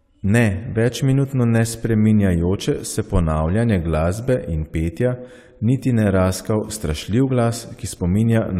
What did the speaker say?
Ne večminutno nespreminjajoče se ponavljanje glasbe in petja niti ne raskav, strašljiv glas, ki spominja na